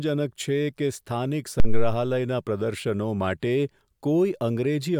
છે કે સ્થાનિક સંગ્રહાલયના પ્રદર્શનો માટે કોઈ અંગ્રેજી